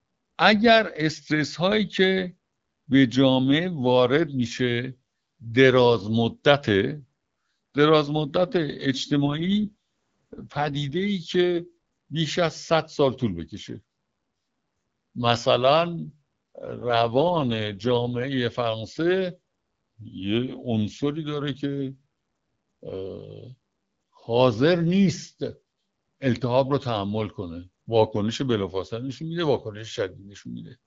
اگر استرس هایی که به جامعه وارد میشه دراز مدت دراز مدت اجتماعی پدیده ای که بیش از 100 سال طول بکشه مثلا روان جامعه فرانسه یه عنصری داره که حاضر نیست التحاب رو تحمل کنه واکنش بلافاصله نشون میده واکنش شدید نشون میده